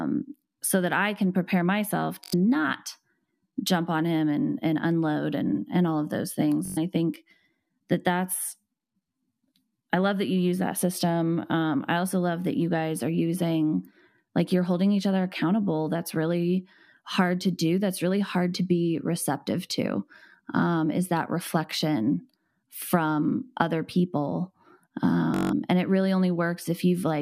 so that I can prepare myself not jump on him and and unload and and all of those things. I think that that's I love that you use that system. Um, I also love that you guys are using like you're holding each other accountable. That's really hard to do. That's really hard to be receptive to. Um, is that reflection from other people um, and it really only works if you've like